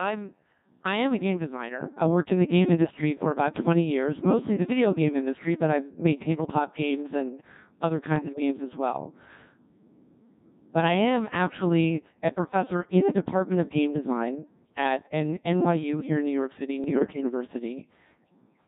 I'm I am a game designer. I worked in the game industry for about 20 years, mostly the video game industry, but I've made tabletop games and other kinds of games as well but I am actually a professor in a department of game design at an NYU here in New York City, New York University.